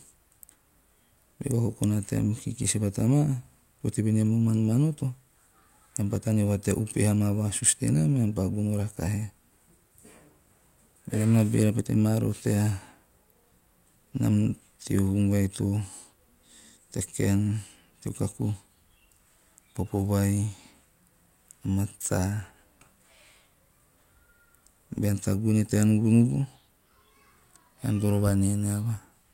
team kikis bata maa, pote voenei eam o mar manoto, eam pa taneo vaha tea upehe amaa vasusu tenam, eam pa gono rakahae." Nam na beera pete maa roho tea nam, teo kaen, kaku popo vai o mataa. Bean tagune tea nubunubu, ean toro vaneanava,